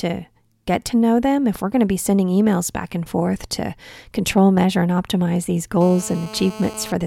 to get to know them if we're going to be sending emails back and forth to control, measure and optimize these goals and achievements for